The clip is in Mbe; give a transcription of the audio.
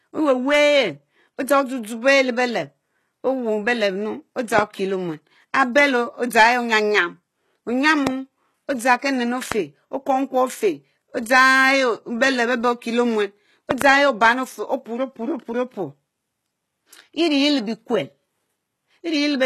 Óweweh odzang ohh-dzub-dzub ééh lebélép, Owourrr belep knu̇u okiele-Omuén, Abelló Odzang ehh Oyàm yàm, oyamu odzang kénen ofie okwornquerr ofieh odzang ehh belep E'beh okiele omuen odzang eyie obani; ofieh opurri purri purri opu eririe le